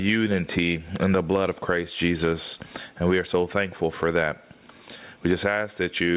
unity in the blood of Christ Jesus. And we are so thankful for that. We just ask that you